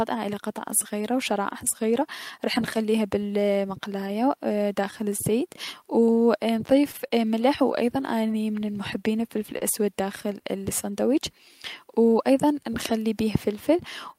نقطعه الى قطع صغيرة و شرائح صغيرة، راح نخليها بالمقلاية داخل الزيت و اي نظيف اي ملح و ايضا اني من محبين اي الفلفل الأسود داخل السندويش و و ايضا نخلي بيه فلفل